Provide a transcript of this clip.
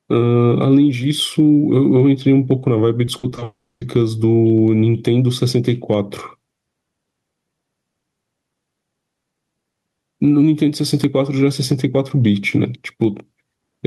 Ah, além disso, eu, eu entrei um pouco na vibe de escutar músicas do Nintendo sessenta e quatro. No Nintendo sessenta e quatro já é 64 bit né? Tipo,